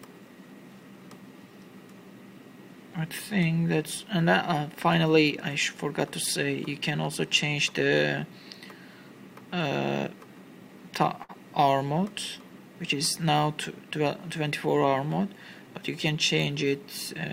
I think that's and that, uh, uh, finally I forgot to say you can also change the uh, arm mode which is now 24 hour mode but you can change it